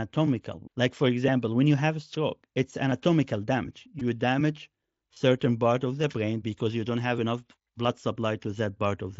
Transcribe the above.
anatomical. Like, for example, when you have a stroke, it's anatomical damage. You damage certain part of the brain because you don't have enough blood supply to that part of